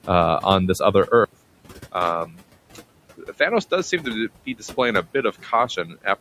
uh, on this other Earth. Um, Thanos does seem to be displaying a bit of caution after